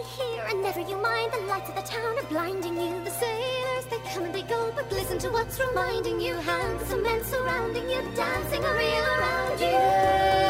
here and never you mind, the lights of the town are blinding you. The sailors, they come and they go, but listen to what's reminding you. handsome men surrounding you down.